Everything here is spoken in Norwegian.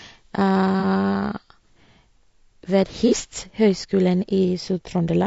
ved HiST, Høgskolen i Sør-Trøndelag.